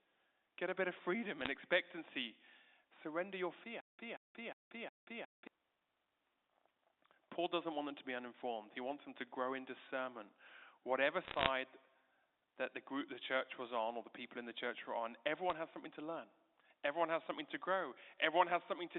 get a bit of freedom and expectancy, surrender your fear Paul doesn't want them to be uninformed. He wants them to grow in discernment. Whatever side that the group the church was on or the people in the church were on, everyone has something to learn. Everyone has something to grow. Everyone has something to